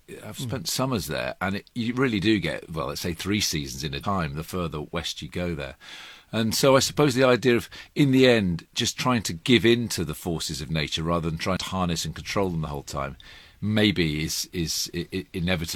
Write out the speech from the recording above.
I've mm. spent mm. summers there, and you really do get, well, let's say three seasons in a time, the further west you go there. And so I suppose the idea of, in the end, just trying to give in to the forces of nature rather than trying harness and control them the whole time maybe is is, inevitable.